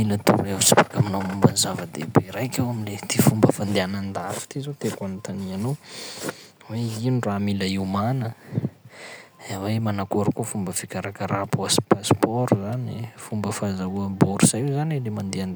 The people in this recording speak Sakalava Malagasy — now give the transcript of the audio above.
mila torohevitry baka aminao momba ny zava-dehibe raiky aho amin'le- ity fomba fandehana andafy ty zao tieko anontania anao hoe: ino raha mila iomana? Hoe manakôry koa fomba fikarakara paos- passe-port zany? Fomba fazahoa bourse io zany e, le mandeha